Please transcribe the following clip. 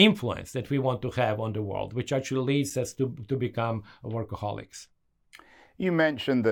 influence that we want to have on the world, which actually leads us to, to become workaholics. You mentioned